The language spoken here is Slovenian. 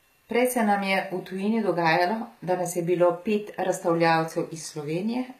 Prej se nam je v tujini dogajalo, da nas je bilo pet razstavljavcev iz Slovenije